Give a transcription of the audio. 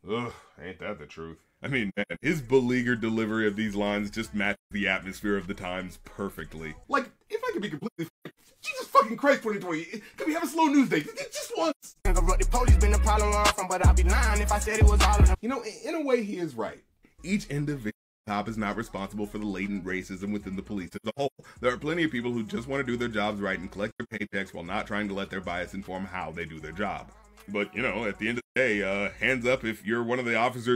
Ugh, ain't that the truth? I mean, man, his beleaguered delivery of these lines just matches the atmosphere of the times perfectly. Like, if I can be completely frank, Jesus fucking Christ 2020, can we have a slow news day? Just once! the police been from, but I'd be lying if I said it was all You know, in a way, he is right. Each individual cop is not responsible for the latent racism within the police as a whole. There are plenty of people who just want to do their jobs right and collect their paychecks while not trying to let their bias inform how they do their job. But, you know, at the end day, uh, hands up if you're one of the officers